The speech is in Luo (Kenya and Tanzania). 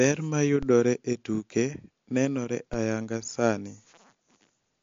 Ber ma yudore e tuke nenore ayanga sani